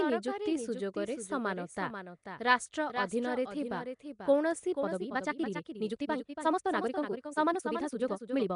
ସରକାରୀ ନିଯୁକ୍ତି ସୁଯୋଗରେ ସମାନତା । ରାଷ୍ଟ୍ର ଅଧିନରେ ଥିବା କୌଣସି ପଦବୀ ବା ଚାକିରିରେ ନିଯୁକ୍ତି ପାଇଁ ସମସ୍ତ ନାଗରିକଙ୍କୁ ସମାନ ସୁବିଧା ସୁଯୋଗ ମିଳିବ ।